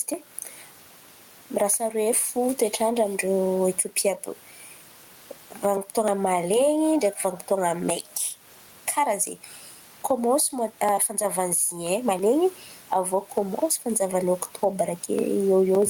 izy ty? Mirasa aroe fô toetrandra, amin-drô Etiôpia àby io. Vanim-potoan̈a ny malen̈y, ndraiky vanim-potoan̈a maiky, karàha ze. Kômansy moà fanjavan’ny zoain maleny. Kômansy fanjavan’ny ôktôbra eo eo io,